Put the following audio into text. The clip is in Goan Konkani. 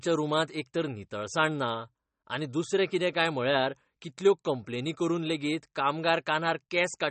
रूमांत एकतर नितळसाण ना आनी दुसरें कितें काय म्हळ्यार कितल्यो कंप्लेनी करून लेगीत कामगार कानार केंस